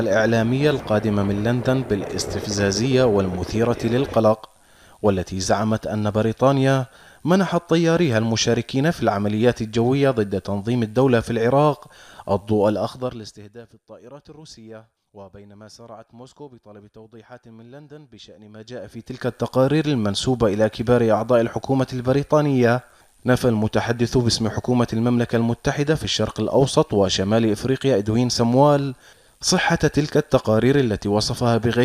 الإعلامية القادمة من لندن بالاستفزازية والمثيرة للقلق والتي زعمت أن بريطانيا منحت طياريها المشاركين في العمليات الجوية ضد تنظيم الدولة في العراق الضوء الأخضر لاستهداف الطائرات الروسية وبينما سارعت موسكو بطلب توضيحات من لندن بشأن ما جاء في تلك التقارير المنسوبة إلى كبار أعضاء الحكومة البريطانية نفى المتحدث باسم حكومة المملكة المتحدة في الشرق الأوسط وشمال إفريقيا إدوين سموال صحة تلك التقارير التي وصفها بغير